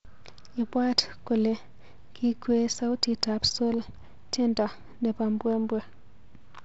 Ibwat kole kikwee sautitab sol tyendo nebo mbwe mbwe